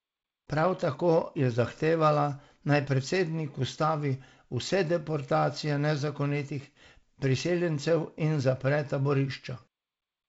Prav tako je zahtevala, naj predsednik ustavi vse deportacije nezakonitih priseljencev in zapre taborišča.